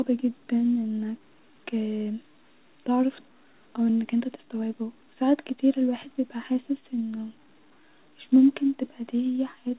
جدا انك تعرف او انك انت تستوعبو ساعات كتير الواحد بيبقي حاسس انو-مش ممكن تبقي دي هي حياتو